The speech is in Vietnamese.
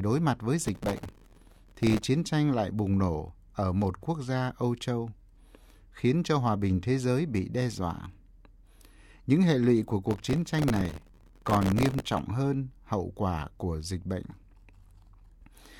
đối mặt với dịch bệnh, thì chiến tranh lại bùng nổ ở một quốc gia Âu Châu, khiến cho hòa bình thế giới bị đe dọa. Những hệ lụy của cuộc chiến tranh này còn nghiêm trọng hơn hậu quả của dịch bệnh.